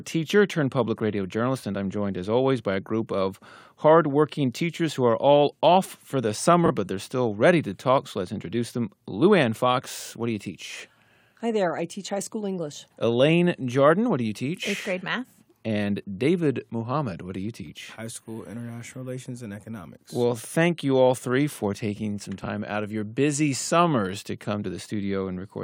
teacher turned public radio journalist, and I'm joined, as always, by a group of hardworking teachers who are all off for the summer, but they're still ready to talk. So let's introduce them. Ann Fox, what do you teach? Hi there. I teach high school English. Elaine Jordan, what do you teach? Eighth grade math. And David Muhammad, what do you teach? High School International Relations and Economics. Well, thank you all three for taking some time out of your busy summers to come to the studio and record